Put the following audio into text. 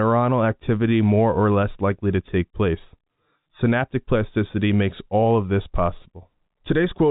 neuronal activity more or less likely to take place. Synaptic plasticity makes all of this possible. Today's quote